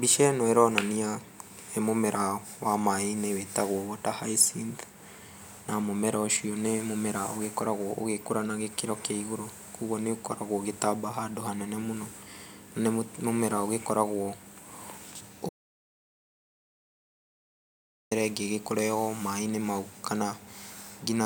Mbica ĩno ĩronania nĩ mũmera wĩtagwo water hyacinth na mũmera ũcio nĩ mũmera ũgĩkoragwo ũgĩkũra na gĩkĩro kĩa iguru koguo nĩ ũkoragwo ũgĩtamba handũ hanene mũno nĩ mũmera ũgĩkoragwo mĩmera ingĩ ĩgĩkũre o maĩ-inĩ mau kana nginya